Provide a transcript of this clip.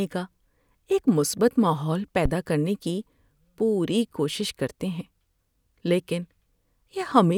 کا ایک مثبت ماحول پیدا کرنے کی پوری کوشش کرتے ہیں، لیکن یہ